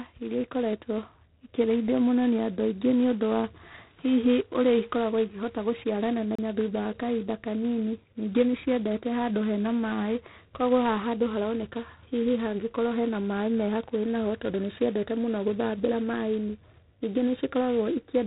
irĩa ikoretwo ikĩrĩithio mũno nĩ andũ aingĩ nĩ ũndũ wa hihi ũrĩa ikoragwo ikĩhota gũciarana naihenya thutha wa kahinda kanini. Ningĩ nĩ ciendete handũ hena maĩ, kũguo haha handũ haroneka hihi hangĩkorwo hena maĩ me hakuhĩ nao, tondũ nĩ ciendete mũno gũthambĩra maĩ-inĩ. Ningĩ nĩ cikoragwo ikĩenda